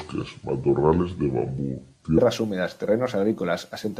bosques, matorrales de bambú, tierras húmedas, terrenos agrícolas,